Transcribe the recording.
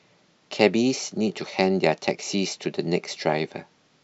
cabbies need to hand their taxis to the next driver